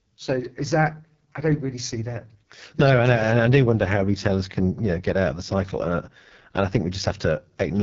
so is that? I don't really see that. No, and I, and I, do wonder how retailers can you know get out of the cycle, and I, and I think we just have to